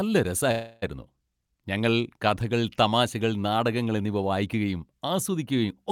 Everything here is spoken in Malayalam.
നല്ല രസായിരുന്നു. ഞങ്ങൾ കഥകൾ, തമാശകൾ, നാടകങ്ങൾ എന്നിവ വായിക്കുകയും ആസ്വദിക്കുകയും